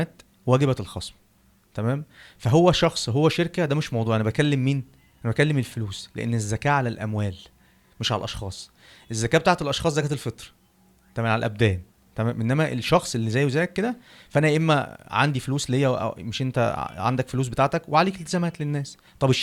واجبه الخصم تمام فهو شخص هو شركه ده مش موضوع انا بكلم مين انا بكلم الفلوس لان الزكاه على الاموال مش على الاشخاص الزكاه بتاعت الاشخاص زكاه الفطر تمام على الابدان تمام انما الشخص اللي زيه زيك كده فانا يا اما عندي فلوس ليا مش انت عندك فلوس بتاعتك وعليك التزامات للناس طب